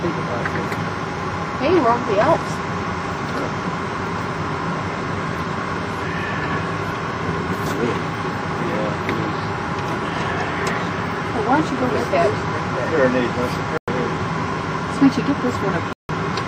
think it was. Hey, we're on the Alps. Well, why don't you go get that? Here, Nate. That's here. So, you get this one up